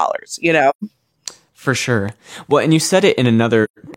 dollars, you know? For sure. Well, and you said it in another